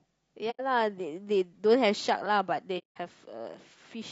ya lah they they don't have shark lah but they have uh